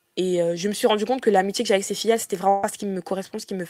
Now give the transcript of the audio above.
Et euh, je me suis rendu compte que l'amitié que j'avais avec ces filles c'était vraiment pas ce qui me correspond, ce qu'il me